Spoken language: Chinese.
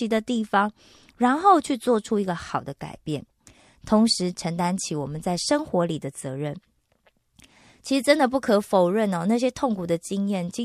习的地方，然后去做出一个好的改变，同时承担起我们在生活里的责任。其实真的不可否认哦，那些痛苦的经验经